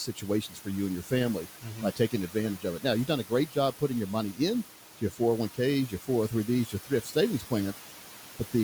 situations for you and your family mm-hmm. by taking advantage of it. Now, you've done a great job putting your money in to your 401ks, your 403bs, your thrift savings plans, but the